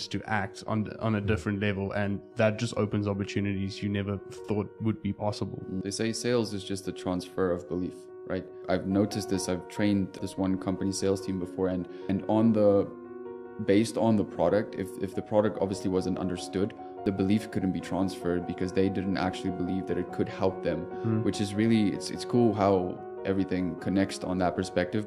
to act on on a different level and that just opens opportunities you never thought would be possible. Mm. They say sales is just the transfer of belief, right? I've noticed this. I've trained this one company sales team before and and on the based on the product, if if the product obviously wasn't understood, the belief couldn't be transferred because they didn't actually believe that it could help them, mm. which is really it's it's cool how everything connects on that perspective